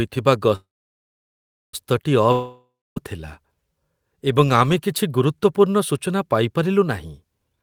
ହୋଇଥିବା ଗସ୍ତଟି ଥିଲା, ଏବଂ ଆମେ କିଛି ଗୁରୁତ୍ୱପୂର୍ଣ୍ଣ ସୂଚନା ପାଇପାରିଲୁ ନାହିଁ,